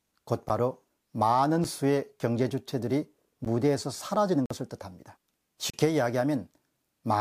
곧바로 많은 수의 경제 주체들이 무대에서 사라지는 것을 뜻합니다. 쉽게 이야기하면